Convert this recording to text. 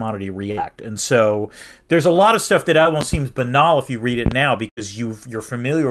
commodity react and so there's a lot of stuff that almost seems banal if you read it now because you you're familiar